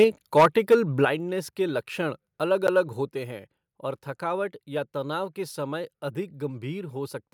cortical blindness के लक्षण अलग अलग होते हैं और थकावट या तनाव के समय अधिक गंभीर हो सकते